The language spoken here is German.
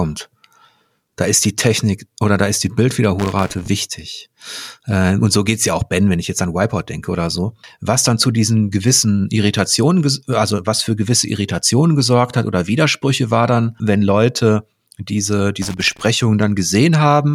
da ist die Technik oder da ist die Bildwiederholrate wichtig. Äh, und so geht es ja auch Ben, wenn ich jetzt an Wipeout denke oder so. Was dann zu diesen gewissen Irritationen, also was für gewisse Irritationen gesorgt hat oder Widersprüche war dann, wenn Leute diese, diese Besprechungen dann gesehen haben